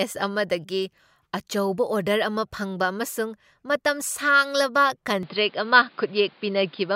ꯑꯃꯗꯒꯤ ꯑꯆꯧꯕ ꯑꯣꯔꯗꯔ ꯑꯃ ꯐꯪꯕ ꯑꯃꯁꯨꯡ ꯃꯇꯝ ꯁꯥꯡꯂꯕ ꯀꯟꯇ꯭ꯔꯦꯛ ꯑꯃ ꯈꯨꯠꯌꯦꯛ ꯄꯤꯅꯈꯤꯕ